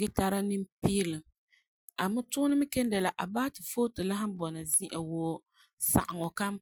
gee tara nimpiilum. A me tuunɛ kelum dɛna la,a basɛ ti foote la san bɔna zi'a woo sageŋɔ kan